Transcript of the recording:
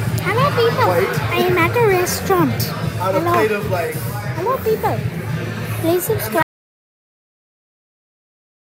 people. Plate. I am at a restaurant. I'm Out Hello. Plate of like. of people. Please subscribe